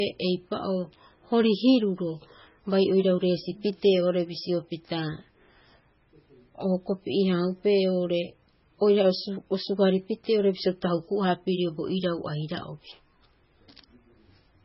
eipa'oo hori hiruro, bai oirau reesi pitee oo'ore bisio pita o hoko pi'ee- haahupee oo'ore oira o sua, o suari pitee oo'ore bisio pita huku'aha pirio bo irau aira'obi.